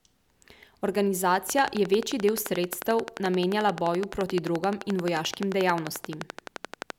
Organizacija je večji del sredstev namenjala boju proti drogam in vojaškim dejavnostim.